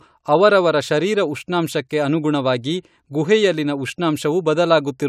ಅವರವರ ಶರೀರ ಉಷ್ಣಾಂಶಕ್ಕೆ ಅನುಗುಣವಾಗಿ ಗುಹೆಯಲ್ಲಿನ ಉಷ್ಣಾಂಶವೂ ಬದಲಾಗುತ್ತಿರುತ್ತದೆ